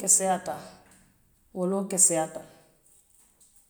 keseyaata, woloo keseyaata le.